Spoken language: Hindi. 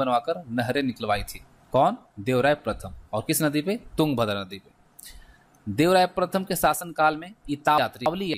बनवाकर नहरें निकलवाई थी कौन देवराय प्रथम और किस नदी पे तुंगभद्रा नदी पे देवराय प्रथम के शासनकाल में इतावली यात्री